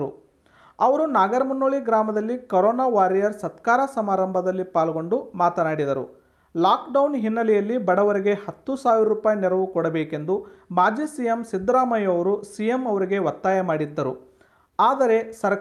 ಅವರು ನಾಗರಮುನ್ನೋಳಿ ಗ್ರಾಮದಲ್ಲಿ corona warrior ಸತ್ಕಾರ ಸಮಾರಂಭದಲ್ಲಿ ಪಾಲ್ಗೊಂಡು ಮಾತನಾಡಿದರು ಲಾಕ್ಡೌನ್ ಹಿನ್ನೆಲೆಯಲ್ಲಿ ಬಡವರಿಗೆ ಹತ್ತು ಸಾವಿರ ರೂಪಾಯಿ ನೆರವು ಕೊಡಬೇಕೆಂದು ಮಾಜಿ ಸಿಎಂ ಸಿದ್ದರಾಮಯ್ಯ ಅವರು ಸಿಎಂ ಅವರಿಗೆ ಒತ್ತಾಯ ಮಾಡಿದ್ದರು ಆದರೆ